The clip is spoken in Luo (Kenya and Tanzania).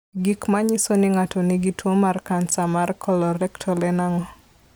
Gik manyiso ni ng'ato nigi tuwo mar kansa mar colorectal en ang'o?